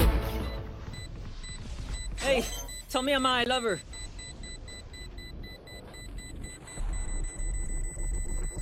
Hey, tell me i am I love her.